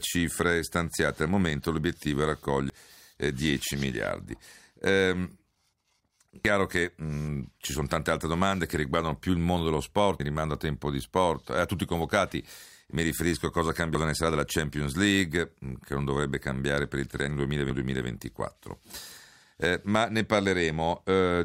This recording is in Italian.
cifre stanziate al momento. L'obiettivo è raccogliere 10 eh, miliardi. Ehm, chiaro che mh, mm, ci sono tante altre domande che riguardano più il mondo dello sport, rimando a tempo di sport, eh, a tutti i convocati mi riferisco a cosa, cambi- cosa ne sarà della Champions League, mm, che non dovrebbe cambiare per il triennio 2021-2024. Eh, ma ne parleremo. Eh,